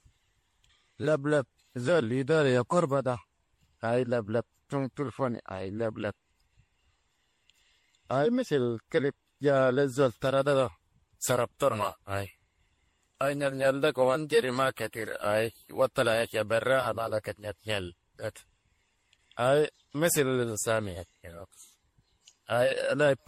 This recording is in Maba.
loblob zol yidoora yakurba da aa lablab suŋ turfoni, aa lablab, aa misil kelip jaa le zol tarada da sarap torŋo ay, ay n̰al, n̰al da kaman jari maa katir watalaa yak jaa baraaha nu an n̰al, n̰al nu ti, «hesitation»